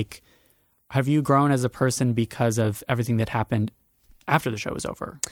like? Have you grown as a person because of everything that happened after the show was over?